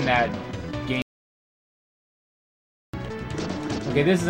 that game. Okay, this is